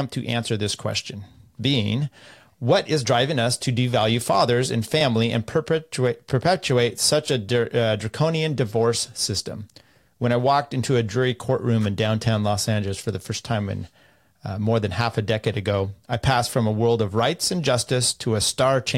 to answer this question being, what is driving us to devalue fathers and family and perpetuate, perpetuate such a dr- uh, draconian divorce system? When I walked into a jury courtroom in downtown Los Angeles for the first time in uh, more than half a decade ago, I passed from a world of rights and justice to a star